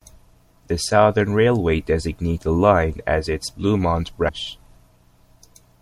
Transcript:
The Southern Railway designated the line as its Bluemont Branch.